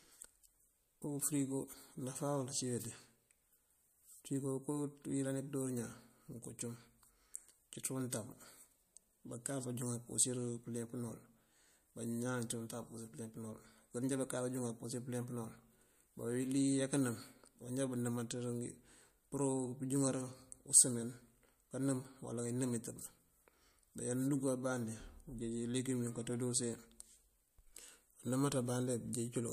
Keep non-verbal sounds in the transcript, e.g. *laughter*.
Ufërigo, náfá wël ací weende, ufërigo kowí uyëlan wí pëndoor ñaan oko cum. Uncí untab bakank bënjúŋar bëmpurësir pëleempëna wël. Bañaan ţí untab bëmpurësir pëleempëna wël, kon njá *unintelligible* bëmpurësir pëleempëna wël. Bayá kanëm banjá banëmatir pur bunjúŋar usëmen kanëm uwala inëm intëb. Iluŋ bandí kanjeej ileegum kanţú dí use, inëmaţ bá ambandí kanjeej kanţú